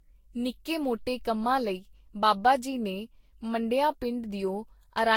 ਨਿੱਕੇ-ਮੋਟੇ ਕੰਮਾਂ ਲਈ ਬਾਬਾ ਜੀ ਨੇ ਮੰਡੀਆਂ ਪਿੰਡ ਦਿਓ